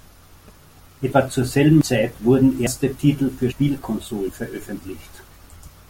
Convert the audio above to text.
Etwa zur selben Zeit wurden erste Titel für Spielkonsolen veröffentlicht.